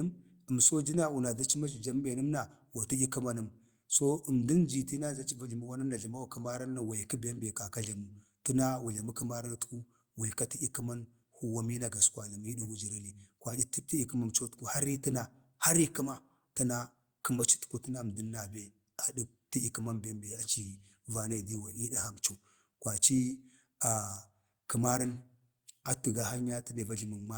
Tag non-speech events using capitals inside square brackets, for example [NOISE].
əmso jəna wuna də ci ma aci jləmə be nem na wa tədya kəma nəm [UNINTELLIGIBLE] əmdən jə kəma aci ajləma warar na ajləmawa kəmarən na weeke bem be kaka ajləmu. təna wu jləma kəmarən atku wii tədya keman huwa mina gaskwaləm iidak wujərəti, kwaci tədyə kəmamcotku har ii kəma, təna kəma acitki təna əndan nabe adək tədyi kəman bem be aci jaa di vanayi diwa iidhamco kwaci [HESITATION] kəməran atu gahanyaye atə va jləmən